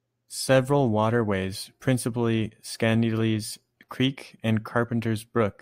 Several waterways, principally Skaneateles Creek and Carpenter's Brook,